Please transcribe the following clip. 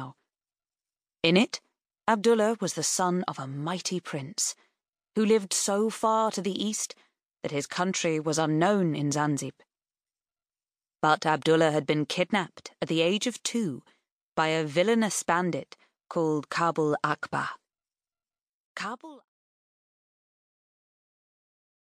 now. In it, Abdullah was the son of a mighty prince, who lived so far to the east that his country was unknown in Zanzib. But Abdullah had been kidnapped at the age of two by a villainous bandit called Kabul Akbar. Kabul Akbar had a hooked nose like